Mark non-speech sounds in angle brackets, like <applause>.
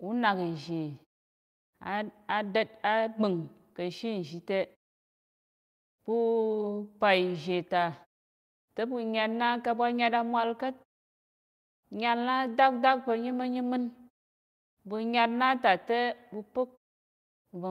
unak izhe <hesitation> agbəng ka̱shin nzhi te ɓu pa izheta te ɓu nyatna kaɓwa nyat amwal ka̱t nyat na dakdak pa̱ nyimin nyimin bu nyat na ta te ɓu pək